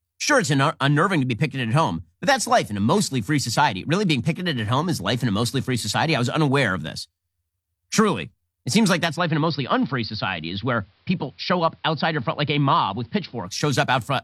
Sure, it's unnerving to be picketed at home." But that's life in a mostly free society. Really, being picketed at home is life in a mostly free society. I was unaware of this. Truly. It seems like that's life in a mostly unfree society, is where people show up outside your front, like a mob with pitchforks shows up out front,